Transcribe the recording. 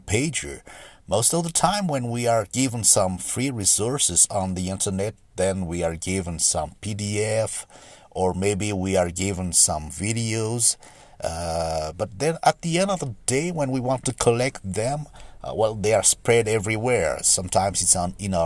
Pager. Most of the time, when we are given some free resources on the internet, then we are given some PDF or maybe we are given some videos. Uh, but then at the end of the day, when we want to collect them, uh, well, they are spread everywhere. Sometimes it's on in